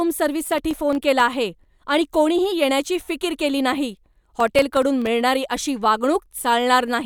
सर्व्हिससाठी phone केला आहे, आणि कोणीही येण्याची फिकीर केली नाही! हॉटेलकडून मिळणारी अशी वागणूक चालणार